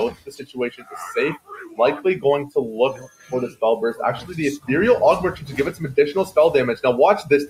the situation is safe. Likely going to look for the Spell Burst. Actually, the Ethereal Augmerchant to give it some additional spell damage. Now watch this,